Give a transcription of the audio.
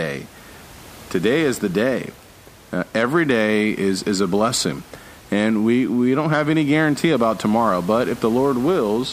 day. Today is the day. Uh, every day is, is a blessing. And we, we don't have any guarantee about tomorrow, but if the Lord wills,